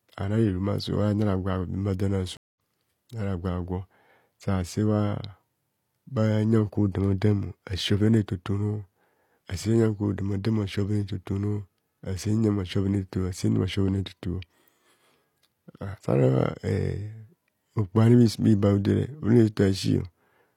arayen irumasu ara gwagwo re ma don aso ara gwagwo sa sebha bha bhanyon kwo damadam asi bhoven etoto nor ase nyan kwo dama damo asi bhoven a’etoto nor asemo asi bhoven etor to asam asi bhoven etoto, ah sora eh okpoho ani ibor hodare bhoven etoto asi